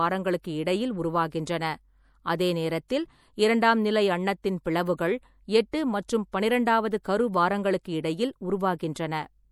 வாரங்களுக்கு இடையில் உருவாகின்றன, அதே நேரத்தில் இரண்டாம் நிலை அண்ணத்தின் பிளவுகள் எட்டு மற்றும் பன்னிரெண்டாவது கரு வாரங்களுக்கு இடையில் உருவாகின்றன.